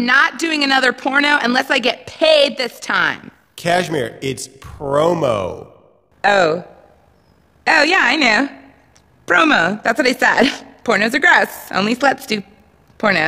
not doing another porno unless I get paid this time. Cashmere, it's promo. Oh. Oh, yeah, I know. Promo. That's what I said. Pornos are gross. Only sluts do pornos.